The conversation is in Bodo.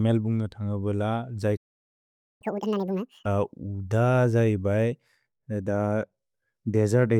केमेल् बुन्ग तन्ग बेल जैको उद् अनने बुन्ग। उद जैबै द देजेर्त्